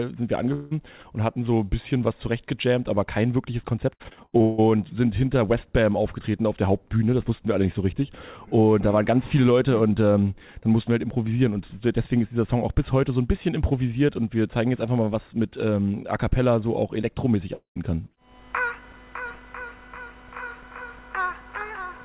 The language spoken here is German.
wir, sind wir angekommen und hatten so ein bisschen was zurechtgejammt, aber kein wirkliches Konzept und sind hinter Westbam aufgetreten auf der Hauptbühne. Das wussten wir alle nicht so richtig. Und da waren ganz viele Leute und ähm, dann mussten wir halt improvisieren. Und deswegen ist dieser Song auch bis heute so ein bisschen improvisiert und wir zeigen jetzt einfach mal, was mit ähm, A Cappella so auch elektromäßig kann.